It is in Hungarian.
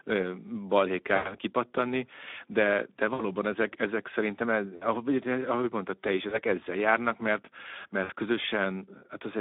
balhéká kipattanni, de, de valóban ezek, ezek szerintem, ahogy, ahogy mondtad te is, ezek ezzel járnak, vannak, mert, mert közösen, hát azért